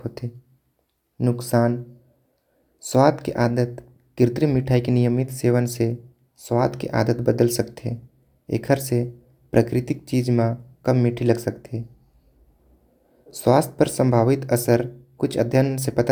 होते। नुकसान स्वाद के आदत कृत्रिम मिठाई के सेवन से स्वाद के आदत बदल सकते। एकर से प्राकृतिक कम मीठी लग सकते स्वस्थ पर संभावित। असर कुछ अध्ययन से पता